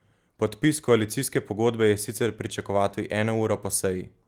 Podpis koalicijske pogodbe je sicer pričakovati eno uro po seji.